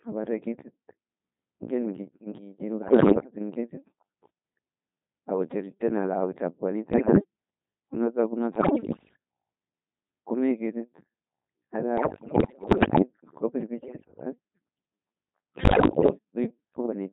mobore ketit ingen inkicher sokat en ketit ? konoto agoi komee ketit araa ngomoche kokararanit kobir pichait sokat sikoib bo